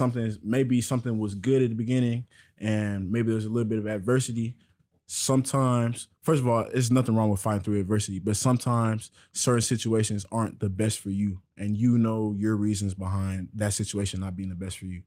something maybe something was good at the beginning and maybe there's a little bit of adversity, sometimes, first of all, it's nothing wrong with fighting through adversity, but sometimes certain situations aren't the best for you. And you know your reasons behind that situation not being the best for you.